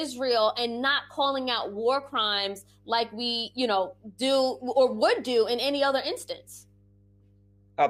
Israel and not calling out war crimes like we, you know, do or would do in any other instance.